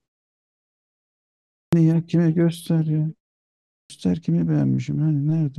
Hani ya kime göster ya? Göster kimi beğenmişim. Hani nerede?